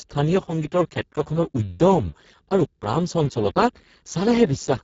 স্থানীয় সংগীতৰ ক্ষেত্ৰখনৰ উদ্যম আৰু প্ৰাণচঞ্চলতাক চালেহে বিশ্বাস